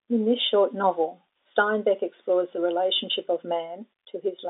In this short novel, Steinbeck explores the relationship of man to his